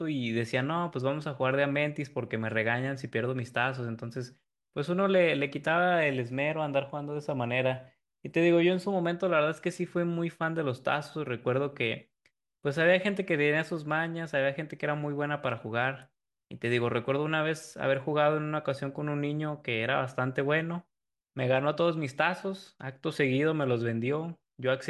y decían, no, pues vamos a jugar de a mentis porque me regañan si pierdo mis tazos. Entonces, pues uno le, le quitaba el esmero a andar jugando de esa manera. Y te digo, yo en su momento la verdad es que sí fui muy fan de los tazos. Recuerdo que... Pues había gente que tenía sus mañas, había gente que era muy buena para jugar. Y te digo, recuerdo una vez haber jugado en una ocasión con un niño que era bastante bueno. Me ganó todos mis tazos, acto seguido me los vendió, yo accedí